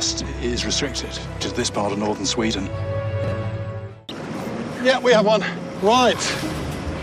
just is restricted to this part of northern Sweden. Yeah, we have one. Right.